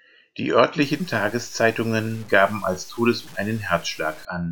Die örtlichen Tageszeitungen gaben als Todesursache einen Herzschlag an.